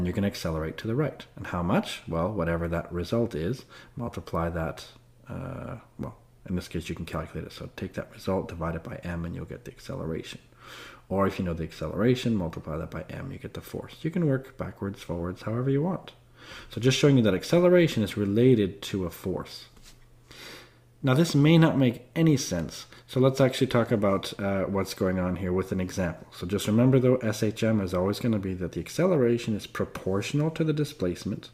you're going to accelerate to the right. And how much? Well, whatever that result is, multiply that, uh, well, in this case, you can calculate it. So take that result, divide it by m, and you'll get the acceleration. Or if you know the acceleration, multiply that by m, you get the force. You can work backwards, forwards, however you want. So just showing you that acceleration is related to a force. Now this may not make any sense, so let's actually talk about uh, what's going on here with an example. So just remember though, SHM is always going to be that the acceleration is proportional to the displacement.